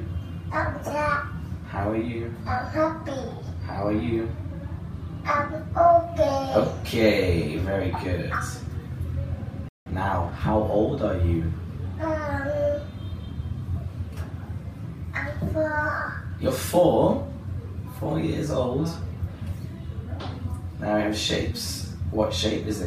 Upset. How are you? I'm happy. How are you? I'm okay. Okay, very good. Now, how old are you? Um, I'm four. You're four? Four years old? Now we have shapes. What shape is